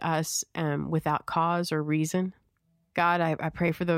us um, without cause or reason. God, I, I pray for the,